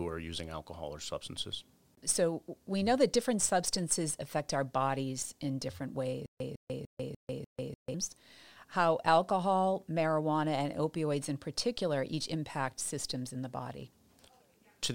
are using alcohol or substances. So, we know that different substances affect our bodies in different ways. terms how alcohol, marijuana, and opioids in particular each impact systems in the body. To